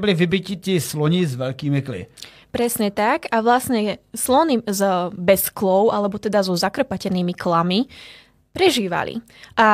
byli vybiti ti sloni s velkými kly. Presne tak a vlastne slony z, bez klou, alebo teda so zakrpatenými klami, prežívali.